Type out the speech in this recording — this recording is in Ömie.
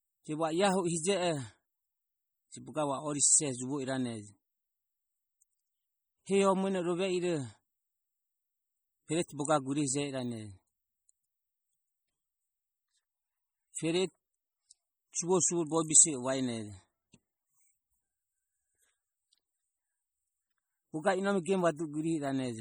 Je va o a hu o hije oho ori siseho bogavo juvo irane hesi o muene e rove i roho peretie bogavo gurihi i rane peretie suvore suvore bovie bise e vaenejo. Bogave inome gemu vadu e gurihi i ranejo